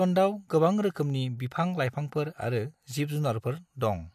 झारखन्डआव गोबां रोखोमनि बिफां-लाइफांफोर आरो जिब-जुनारफोर दं।